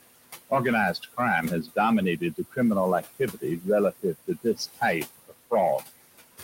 Organized crime has dominated the criminal activity relative to this type of fraud.